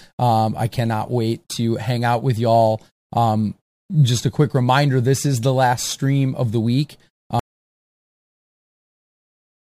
Um, I cannot wait to hang out with y'all. Um, just a quick reminder, this is the last stream of the week. Um,